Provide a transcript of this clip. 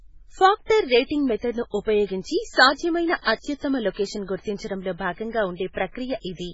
Factor rating method ని ఉపయోగించి సాధ్యమైన అత్యుత్తమ లొకేషన్ గుర్తించడంలో భాగంగా ఉండే ప్రక్రియ ఇది.